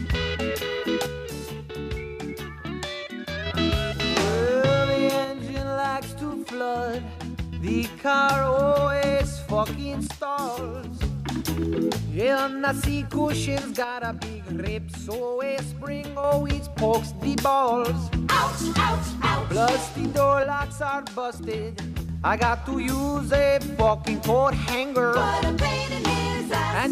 the car always fucking stalls. Yeah, seat Cushion's got a big rip, so a spring always pokes the balls. Ouch, ouch, ouch. Plus the door locks are busted. I got to use a fucking coat hanger. And